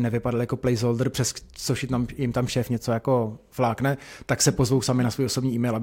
nevypadaly jako placeholder, přes což jim tam, jim tam šéf něco jako flákne, tak se pozvou sami na svůj osobní e-mail,